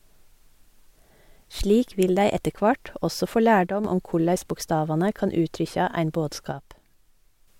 Slik vil dei etter kvart også få lærdom om korleis bokstavane kan uttrykkja ein bodskap.